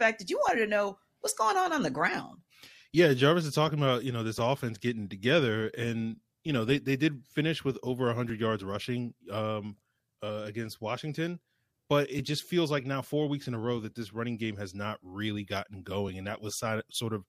fact that you wanted to know what's going on on the ground. Yeah, Jarvis is talking about you know this offense getting together, and you know they they did finish with over 100 yards rushing um, uh, against Washington but it just feels like now four weeks in a row that this running game has not really gotten going and that was sort of